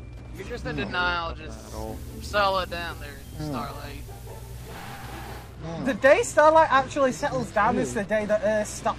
You're just in denial, just sell it down there, no. Starlight. No. The day Starlight actually settles down true. is the day that Earth stops